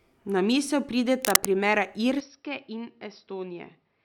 Na misel prideta primera Irske in Estonije.